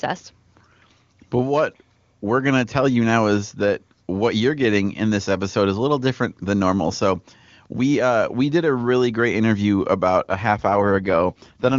princess. But what we're going to tell you now is that what you're getting in this episode is a little different than normal. So we uh, we did a really great interview about a half hour ago that